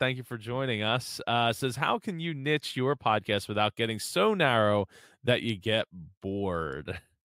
Thank you for joining us. Uh, says, how can you niche your podcast without getting so narrow that you get bored?